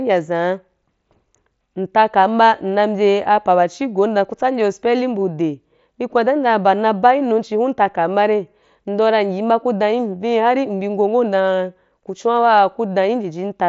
n’ ya zam’a nta kam ba nna mbya apa wa di gom dam ku tsam yo a spelling bu the vii ku dan yin dan a spellin bu the vii ku dan yin dan ba nna ba ki num chiu nta kam ba rai ndom ra n yim ba ku don yin vii har mbi ngo ngo dan’u ku chun wa ku don yin nta